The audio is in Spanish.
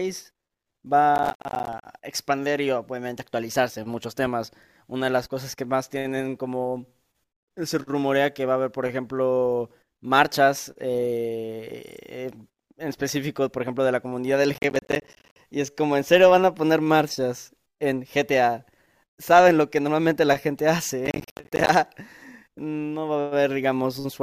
6 va a expandir y obviamente actualizarse en muchos temas. Una de las cosas que más tienen como se rumorea que va a haber, por ejemplo, marchas eh, en específico, por ejemplo, de la comunidad LGBT. Y es como, en serio, van a poner marchas en GTA. Saben lo que normalmente la gente hace ¿eh? en GTA. No va a haber, digamos, un